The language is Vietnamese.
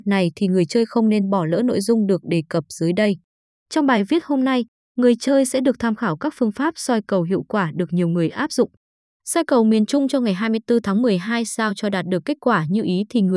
này thì người chơi không nên bỏ lỡ nội dung được đề cập dưới đây. Trong bài viết hôm nay, người chơi sẽ được tham khảo các phương pháp soi cầu hiệu quả được nhiều người áp dụng. Soi cầu miền Trung cho ngày 24 tháng 12 sao cho đạt được kết quả như ý thì người